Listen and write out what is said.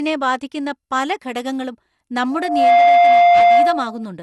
ബാധിക്കുന്ന പല ഘടകങ്ങളും നമ്മുടെ നിയന്ത്രണത്തിന് അതീതമാകുന്നുണ്ട്.